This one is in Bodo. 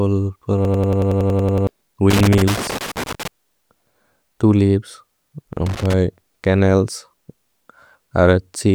फुर विन्द्मिल्ल्स्, तुलिप्स्। छनल्स्,